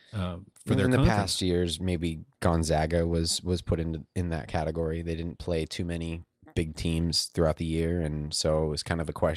Uh, for their in conference. the past years, maybe Gonzaga was was put into in that category. They didn't play too many big teams throughout the year, and so it was kind of a question